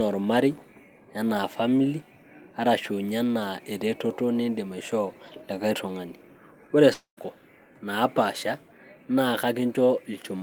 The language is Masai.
ormarei, enaa famili arashu ninye anaa eretoto niidim Ashok likae tung'ani. Ore Sako napaasha naa kakincho ilchumat